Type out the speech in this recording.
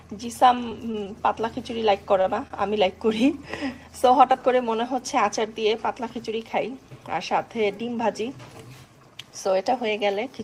জিসাম পাতলা খিচুড়ি লাইক করে না আমি লাইক করি সো হঠাৎ করে মনে হচ্ছে আচার দিয়ে পাতলা খিচুড়ি খাই আর সাথে ডিম ভাজি সো এটা হয়ে গেলে